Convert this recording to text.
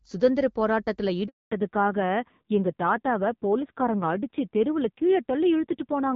சுதந்திரப் போராட்டத்துல ஈடுபட்டதுக்காக எங்க தாத்தாவை போலிஸ்காரங்க அடிச்சு, தெருவுல கீழ தள்ளி இழுத்துட்டு